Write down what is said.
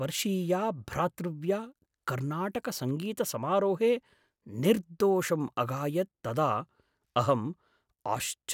वर्षीया भ्रातृव्या कर्नाटकसङ्गीतसमारोहे निर्दोषम् अगायत् तदा अहम्